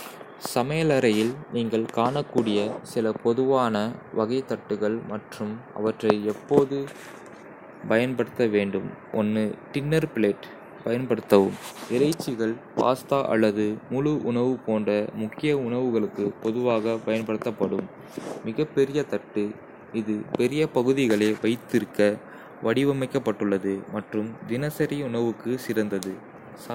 சமையலறையில் நீங்கள் காணக்கூடிய சில பொதுவான வகை தட்டுகள் மற்றும் அவற்றை எப்போது பயன்படுத்த வேண்டும் டின்னர் பிளேட். பயன்படுத்தவும்: இறைச்சிகள், பாஸ்தா அல்லது முழு உணவு போன்ற முக்கிய உணவுகளுக்கு பொதுவாகப் பயன்படுத்தப்படும் மிகப்பெரிய தட்டு. இது பெரிய பகுதிகளை வைத்திருக்க வடிவமைக்கப்பட்டுள்ளது மற்றும் தினசரி உணவுக்கு சிறந்தது.